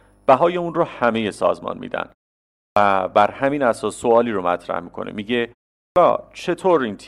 بهای اون رو همه سازمان میدن و بر همین اساس سوالی رو مطرح میکنه میگه حالا چطور این تیم